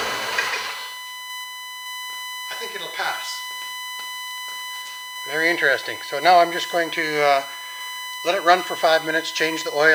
I think it'll pass. Very interesting. So now I'm just going to uh, let it run for five minutes, change the oil